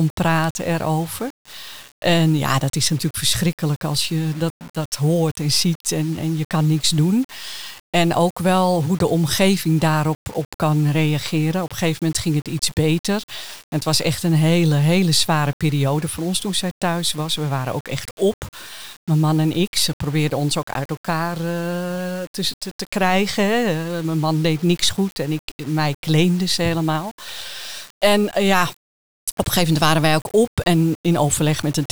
kon praten erover. En ja, dat is natuurlijk verschrikkelijk als je dat, dat hoort en ziet en, en je kan niks doen. En ook wel hoe de omgeving daarop op kan reageren. Op een gegeven moment ging het iets beter. En het was echt een hele, hele zware periode voor ons toen zij thuis was. We waren ook echt op. Mijn man en ik, ze probeerden ons ook uit elkaar eh, te, te, krijgen. mijn man deed niks goed en ik, mij claimde ze helemaal. En eh, ja, op een gegeven moment waren wij ook op en in overleg met een